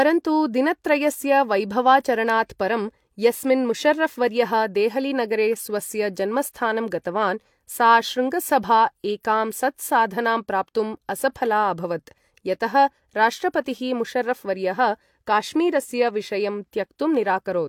परन्तु दिनत्रयस्य वैभवाचरणात् परं, यस्मिन् मुशर्रफ् वर्यः देहलीनगरे स्वस्य जन्मस्थानं गतवान्, सा शृङ्गसभा एकां सत्साधनां प्राप्तुं असफला अभवत्, यतः राष्ट्रपतिः मुशर्रफ् वर्यः काश्मीरस्य विषयं त्यक्तुं निराकरोत्।